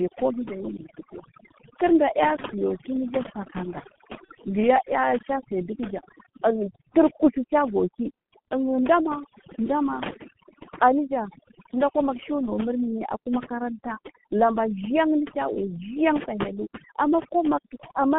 vanyi kmi da yo nau dɚkɚ wai kɚr nda ea siyo ki ngɚ ja sakanga ngɚ ya ea cha sɚya dɚkɚ ja turkusɚ cha go ki ndama ndama anɚ ja sɚnda kwamak sho nau mɚrɚ ninyi atku makaranta lamba zhang nɚ cha uya, zhang ka hyel u ama kwamak ama